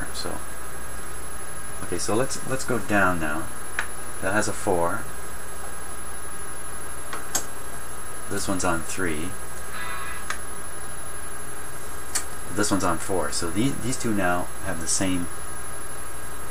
So, okay, so let's let's go down now. That has a four. This one's on 3. This one's on 4. So these, these two now have the same